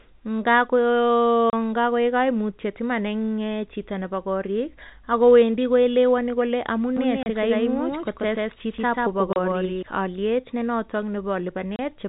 ngakoik koimutyet iman en chito nebo korik ago wendi koelewani kole amunee sikaimuch kotes chitab kobo korik olyet ne noto nebo lipanet